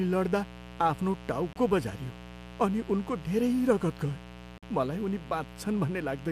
लडदा आफ्नो टाउको बजारियो अनि उनको धेरै रगत गयो। मलाई उनी बाँच्छन् भन्ने लाग्दैन।